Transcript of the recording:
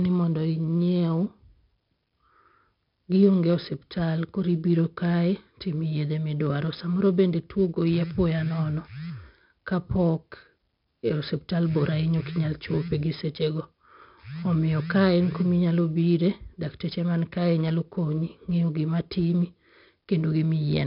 ni inyiew gi onge osiptal koro ibiro kae timiyi yedhe midwaro. Samoro bende tuo ogoyi apoya nono kapok e osiptal bor ahinya ok inyal chopo gisechego. Omiyo ka en kaminyalo bire dakteche man kaye nyalo konyi ng'iyo gima timi kendo gimiyi yien